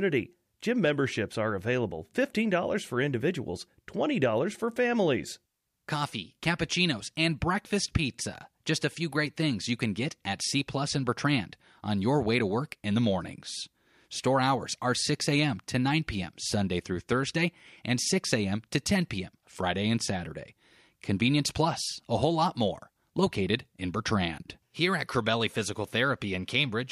Gym memberships are available $15 for individuals, $20 for families. Coffee, cappuccinos, and breakfast pizza. Just a few great things you can get at C Plus and Bertrand on your way to work in the mornings. Store hours are 6 a.m. to 9 p.m. Sunday through Thursday and 6 a.m. to 10 p.m. Friday and Saturday. Convenience Plus, a whole lot more, located in Bertrand. Here at Corbelli Physical Therapy in Cambridge,